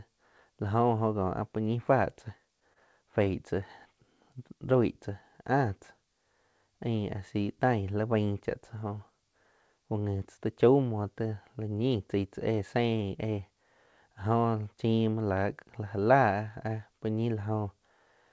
la go oh kóh áh puo ñii fá tzá feih tzáh roig tzá, áah tzáh ain asi taing li bain chá tzájóh úh gi tzá ti chau muoh la ñin chaig tzáh éh sein éh áh jo chim muo lá. Lá ja láh a puo ñi la jóh puoh ñii la jóh